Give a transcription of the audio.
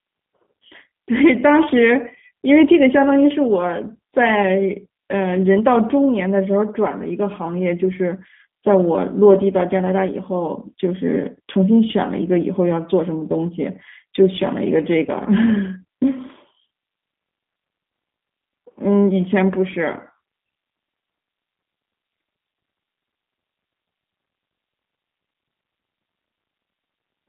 对，当时因为这个相当于是我在呃人到中年的时候转的一个行业，就是在我落地到加拿大以后，就是重新选了一个以后要做什么东西，就选了一个这个。嗯，以前不是。